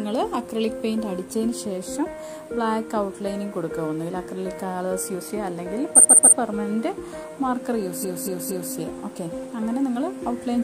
നിങ്ങൾ acrylic paint അടിച്ചതിന് ശേഷം ബ്ലാക്ക് ഔട്ട്ലൈനിങ് കൊടുക്കുക ഒന്നുകിൽ അക്രലിക് കളേഴ്സ് യൂസ് ചെയ്യുക അല്ലെങ്കിൽ പെർമനൻറ്റ് മാർക്കർ യൂസ് ചെയ്യുക ഓക്കെ അങ്ങനെ നിങ്ങൾ ഔട്ട്ലൈൻ